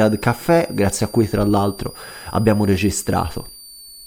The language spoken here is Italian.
Café, grazie a cui tra l'altro abbiamo registrato